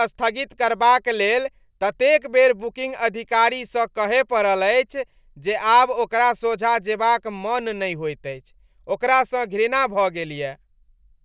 स्थगित करबाक लेल ततेक बेर बुकिंग अधिकारीसँ कहय पड़ल अछि जे आब ओकरा सोझाँ जेबाक मन नहि होइत अछि, ओकरासँ घृणा भऽ गेलय।